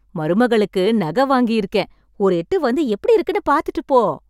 மருமகளுக்கு நகை வாங்கிருக்கேன்... ஒரு எட்டு வந்து எப்டி இருக்குன்னு பாத்துட்டுப் போ.